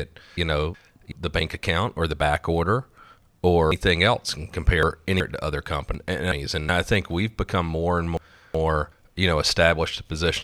at, you know the bank account or the back order or anything else and compare it to other companies. And and I think we've become more and more, you know, established a position